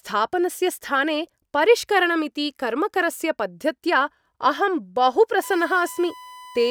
प्रतिस्थापनस्य स्थाने परिष्करणमिति कर्मकरस्य पद्धत्या अहं बहु प्रसन्नः अस्मि। तेन